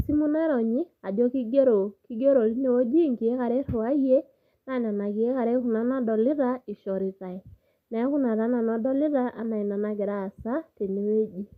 naironyi ajo kigero inewueji inkeek are eiriwayie, na nona kiek are nona nadolita ishoritae, neaku ina nanu adolta anaa nagira aasa tenewueji.